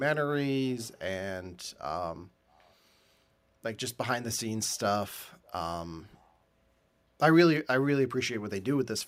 documentaries and um, like just behind the scenes stuff. Um, I really, I really appreciate what they do with this